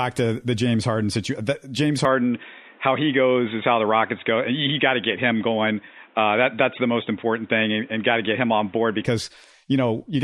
back to the James Harden situation, James Harden, how he goes is how the Rockets go. You got to get him going. Uh, that That's the most important thing and, and got to get him on board because – you know, you